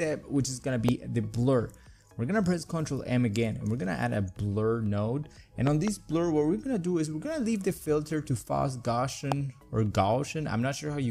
step, which is gonna be the blur. We're gonna press Ctrl M again and we're gonna add a blur node. And on this blur, what we're gonna do is we're gonna leave the filter to fast Gaussian or Gaussian. I'm not sure how you